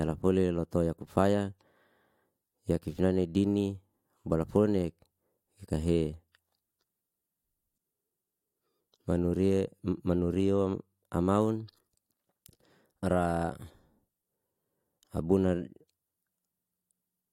halafole lotu yak ufaya, yakif naini dini balafolne hikahe. Manuriy manurium amaun ra abuna,